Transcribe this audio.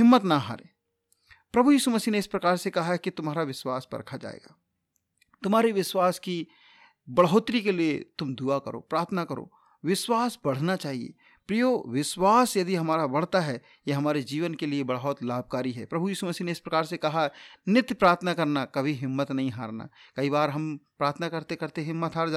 हिम्मत ना हारे प्रभु यीशु मसीह ने इस प्रकार से कहा है कि तुम्हारा विश्वास परखा जाएगा तुम्हारे विश्वास की बढ़ोतरी के लिए तुम दुआ करो प्रार्थना करो विश्वास बढ़ना चाहिए प्रियो विश्वास यदि हमारा बढ़ता है यह हमारे जीवन के लिए बहुत लाभकारी है प्रभु यीशु मसीह ने इस प्रकार से कहा नित्य प्रार्थना करना कभी हिम्मत नहीं हारना कई बार हम प्रार्थना करते करते हिम्मत हार